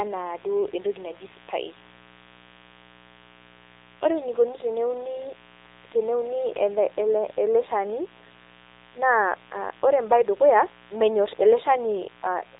anaa duo entoki naji spice ore enikoni teneuni teneuni ele ele shani naa uh ore embaye edukuya menyorr ele shani uh